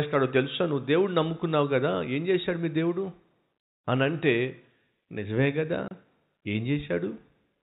చేస్తాడో తెలుసా నువ్వు దేవుడు నమ్ముకున్నావు కదా ఏం చేశాడు మీ దేవుడు అని అంటే నిజమే కదా ఏం చేశాడు